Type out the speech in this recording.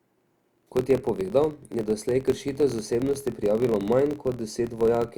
Kot je povedal, je doslej kršitev zasebnosti prijavilo manj kot deset vojakinj.